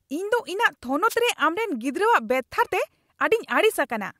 ᱤᱧ ᱫᱚ ᱤᱧᱟᱜ ᱛᱷᱚᱱᱚᱛ ᱨᱮ ᱟᱢᱨᱮᱱ ᱜᱤᱫᱽᱨᱟᱹᱣᱟᱜ ᱵᱮᱵᱷᱟᱨᱛᱮ ᱟᱹᱰᱤᱧ ᱟᱹᱲᱤᱥ ᱟᱠᱟᱱᱟ !